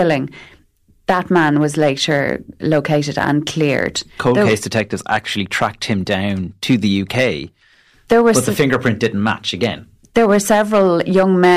killing. That man was later located and cleared. Cold there, case detectives actually tracked him down to the UK. There were but the fingerprint didn't match again. There were several young